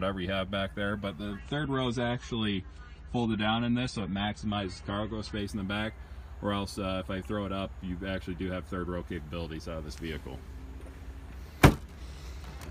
whatever you have back there. But the third row is actually folded down in this, so it maximizes cargo space in the back. Or else, uh, if I throw it up, you actually do have third row capabilities out of this vehicle.